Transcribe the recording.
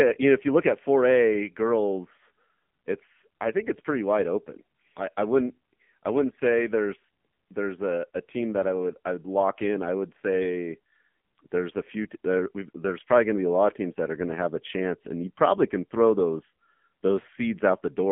uh, you know if you look at 4A girls, it's I think it's pretty wide open. I, I wouldn't I wouldn't say there's there's a, a team that I would I would lock in. I would say there's a few t- there there's probably going to be a lot of teams that are going to have a chance, and you probably can throw those those seeds out the door.